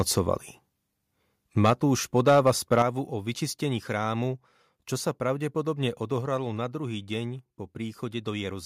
prenocovali. Matúš podáva správu o vyčistení chrámu, čo sa pravdepodobne odohralo na druhý deň po príchode do